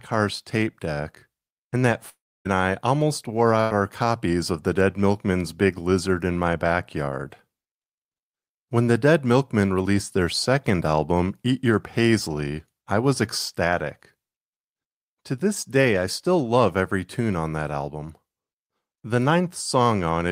car's tape deck, and that and I almost wore out our copies of The Dead Milkmen's Big Lizard in My Backyard. When the Dead Milkmen released their second album, Eat Your Paisley, I was ecstatic. To this day, I still love every tune on that album. The ninth song on it